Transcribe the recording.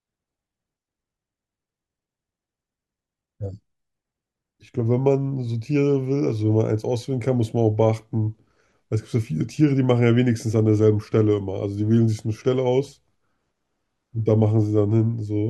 Ja. Ich glaube, wenn man so Tiere will, also wenn man eins auswählen kann, muss man auch beachten, weil es gibt so viele Tiere, die machen ja wenigstens an derselben Stelle immer. Also die wählen sich eine Stelle aus und da machen sie dann hin, so.